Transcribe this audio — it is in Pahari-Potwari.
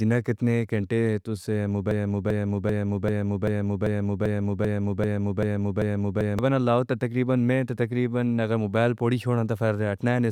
دنہ کیتنے غانٹے تس موبائل حساب نے لاؤ تے تقریبا میں تے تقریبا اگر موبائل پوردی چھوڑا تے پھر